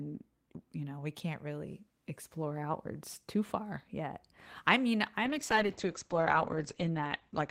and you know, we can't really explore outwards too far yet. I mean, I'm excited to explore outwards in that like